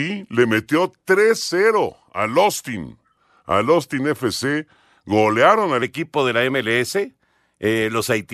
le metió 3-0 al Austin, al Austin FC. Golearon al equipo de la MLS, eh, los